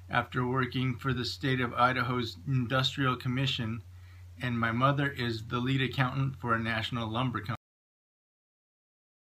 after working for the state of Idaho's Industrial Commission, and my mother is the lead accountant for a national lumber company.